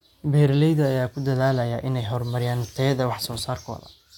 Beeralayda ayaa ku dadaalaya in ay horumariyaan tayada wax soo saarkooda.